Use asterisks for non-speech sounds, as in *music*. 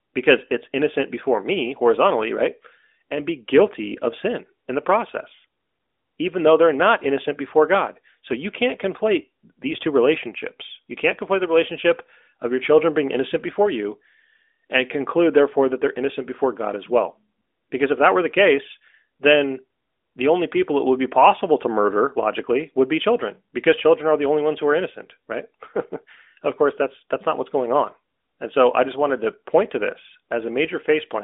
because it's innocent before me horizontally, right? and be guilty of sin in the process, even though they're not innocent before God. So you can't conflate these two relationships. You can't conflate the relationship of your children being innocent before you and conclude, therefore, that they're innocent before God as well. Because if that were the case, then the only people it would be possible to murder logically would be children because children are the only ones who are innocent right *laughs* of course that's that's not what's going on and so i just wanted to point to this as a major faceplant